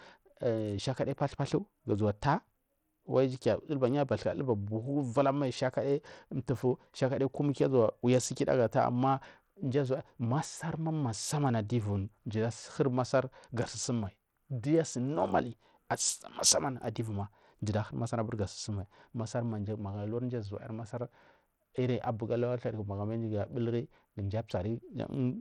ban shakadi pathu pathu tar wai yu abathuka dulba buhu zam mai shakadi mtufu shakadi kumu sukida ga tar mji azuwa wuya asukida ga tah masarma masaman aduvu mji hur masar ga sursum mal gul asini normal musaman adivu ma mdu ahu maarga sursum mai magu wiri mji uzalya masar iri abuga alawa atha mji puliri mji amsar uwu.